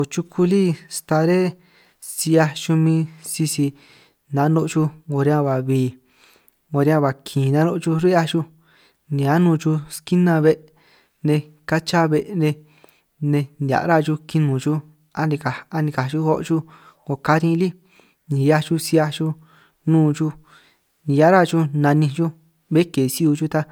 chuku lí staré si 'hiaj xuj min sisi nano' xuj 'ngo riñan ba bi 'ngo riñan ba kin nano' xuj ru'hiaj xuj, ni ano' xuj skina be' nej kán chihia be' nej nej nihia' ruba xuj kinun xuj anikaj anikaj xuj o' xuj 'ngo karin lí, ni 'hiaj xuj si'hiaj xuj nun xuj ni 'hiaj ra xuj naninj xuj bé ke siu xuj ta